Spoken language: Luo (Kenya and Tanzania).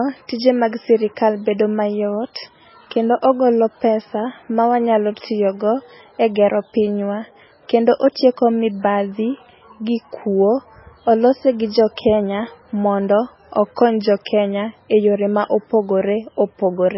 tije mag sirkal bedo mayot, kendo ogolo pesa ma wanyalo tiyo go egero pinywa kendo otieko mibadhi gi kuo olose gi jokenya mondo okony jokenya eyore mapogore opogore